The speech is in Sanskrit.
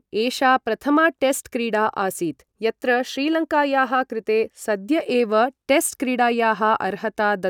एषा प्रथमा टेस्ट् क्रीडा आसीत्, यत्र श्रीलङ्कायाः कृते सद्य एव टेस्ट् क्रीडायाः अर्हता